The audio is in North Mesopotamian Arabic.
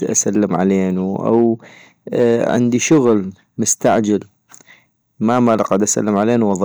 اسلم علينو - او عندي شغل مستعجل مال اقعد اسلم علينو